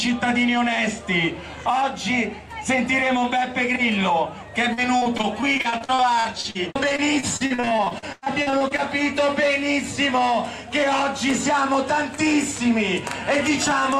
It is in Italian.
cittadini onesti. Oggi sentiremo Beppe Grillo che è venuto qui a trovarci benissimo abbiamo capito benissimo che oggi siamo tantissimi e diciamo